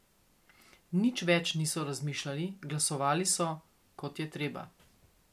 Nič več niso razmišljali, glasovali so, kot je treba ...